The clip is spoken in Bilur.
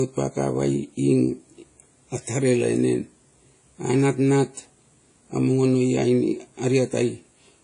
ot paka avai ing atare la enen. Anatnat o mangano ia ariatai